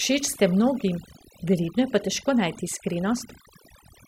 Všeč ste mnogim, verjetno je pa težko najti iskrenost?